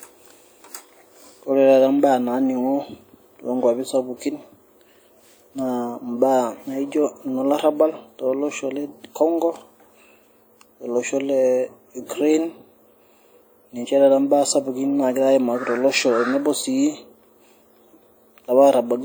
Ore taata imbaa naaning'o tookuapi sapukin naa imbaa naijio inolorabal tooloshon le kongo, Ukraine, ninche taata imbaa sapukin naagirai aaimaki tolosho tenebo sii olarabal.